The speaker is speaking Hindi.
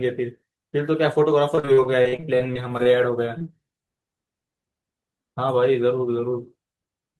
फिर फिर तो क्या फोटोग्राफर भी हो गया एक प्लान में हमारे ऐड हो गया हाँ भाई जरूर जरूर